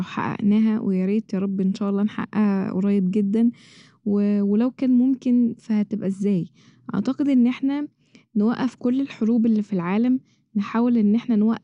حققناها وياريت يا رب ان شاء الله نحققها قريب جدا و و لو كان ممكن فهتبقى ازاي ؟ أعتقد إن احنا نوقف كل الحروب اللي في العالم نحاول ان احنا نوقف